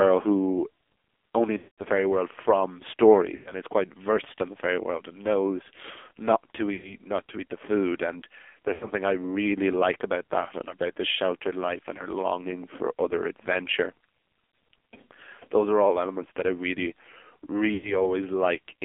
girl who only fairy world from stories quite versed on the fairy world and knows not to eat not to eat the food and there's something I really like about that and about the sheltered life and her longing for other adventure. Those are all elements that I really really always like